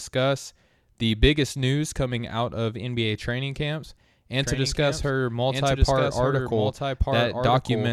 discuss the biggest news coming out of NBA training camps and to discuss her multi part article that documents